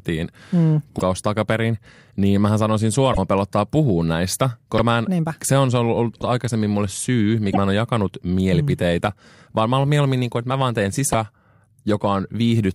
tehtiin mm. kuukausi takaperin, niin mähän sanoisin suoraan, mua pelottaa puhua näistä, koska mä en, se on se ollut, aikaisemmin mulle syy, miksi mä en ole jakanut mielipiteitä, mm. vaan mä oon mieluummin niin kuin, että mä vaan teen sisältöä, joka on